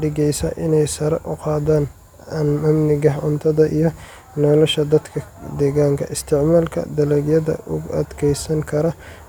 dhigaysa inay sare u qaadaan amniga cuntada iyo nolosha dadka deegaanka. Isticmaalka dalagyada u adkeysan kara